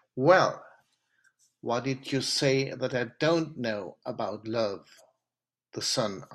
"Well, why did you say that I don't know about love?" the sun